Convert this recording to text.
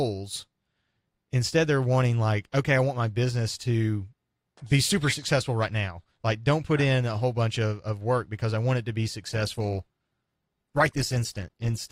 goals instead they're wanting like okay i want my business to be super successful right now like, don't put in a whole bunch of, of work because I want it to be successful right this instant instead